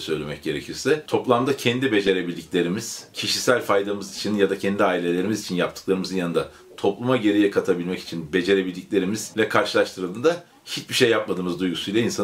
söylemek gerekirse. Toplamda kendi becerebildiklerimiz, kişisel faydamız için ya da kendi ailelerimiz için yaptıklarımızın yanında topluma geriye katabilmek için becerebildiklerimizle karşılaştırıldığında hiçbir şey yapmadığımız duygusuyla insanı